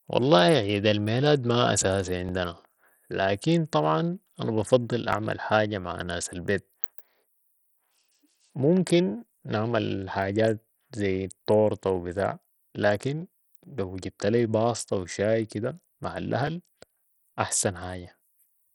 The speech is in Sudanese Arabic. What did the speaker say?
والله عيد الميلاد ما أساسي عندنا لكن طبعا أنا بفضل اعمل حاجة مع ناس البيت ممكن نعمل حاجات زي الطورتة و بتاع لكن لو جبت لي باسطة و شاي كدة مع الاهل احسن حاجة